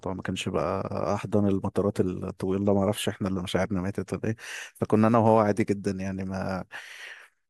ما كانش بقى احضن المطارات الطويله ما اعرفش احنا اللي مشاعرنا ماتت ولا ايه فكنا انا وهو عادي جدا يعني ما